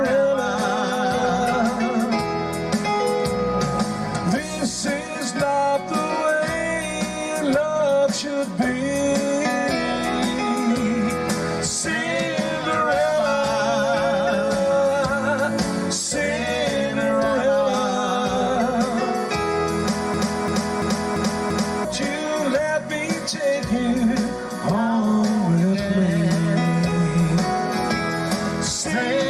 take you home with me.